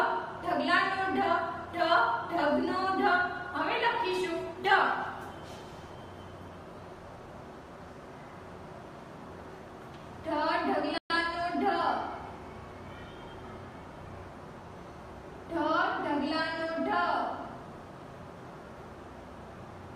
ઢગલાનો